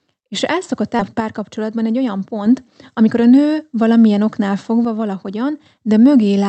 és ez szokott a párkapcsolatban egy olyan pont, amikor a nő valamilyen oknál fogva valahogyan, de mögé